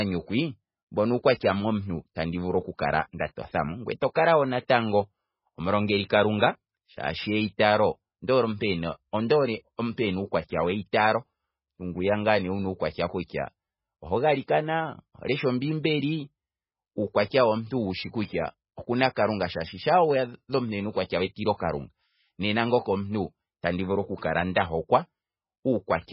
omunyanyukwi, mbono uukwatya mo'mntu tandi vulu oku kala nda totha mo, ngwee tokala natango omulongeli kalunga shaashi eyi taalo, ondo ondoole omuntu ena uukwatya weyi taalo, ngwiya ngaa wuna uukwatya kutya oho galikana oho lesha ombiimbeli, uukwatya womutu wutyi kutya okuna kalunga, shaashi ngoo wadha omuntu ena uukwatya wetilo kalunga, nena ngoka omuntu te vulu oku kala nda hokwa uukwatya